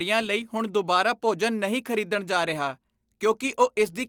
ਲਈ ਹੁਣ ਦੁਬਾਰਾ ਭੋਜਨ ਨਹੀਂ ਖ਼ਰੀਦਣ ਜਾ ਰਿਹਾ ਕਿਉਂਕਿ ਉਹ ਇਸ ਦੀ